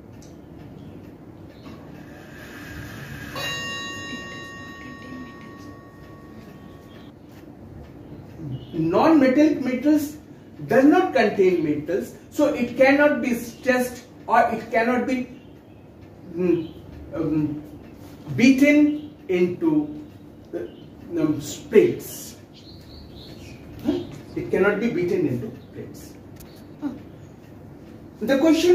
non-metallic metals does not contain metals so it cannot be stressed or it cannot be mm, um, beaten into uh, um, plates. Huh? It cannot be beaten into plates. Huh. The question,